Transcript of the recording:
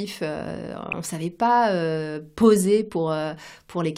Euh, on ne savait pas euh, poser pour, pour les